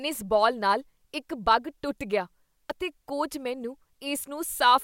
tennis ball ਨਾਲ ਇੱਕ bug ਟੁੱਟ ਗਿਆ ਅਤੇ ਕੋਚ ਮੈਨੂੰ ਇਸ ਨੂੰ ਸਾਫ਼